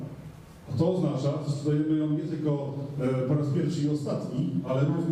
To oznacza, że sprzedajemy ją nie tylko e, po raz pierwszy i ostatni, ale również